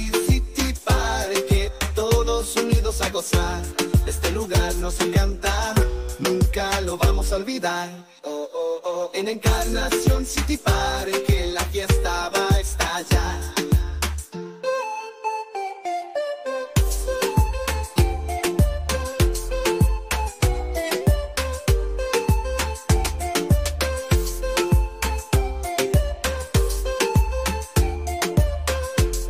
city, pare que todos unidos a gozar. Este lugar nos encanta, nunca lo vamos a olvidar. Oh, oh, oh. En Encarnación City Pare que la fiesta va